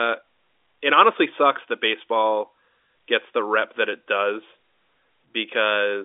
it honestly sucks that baseball gets the rep that it does because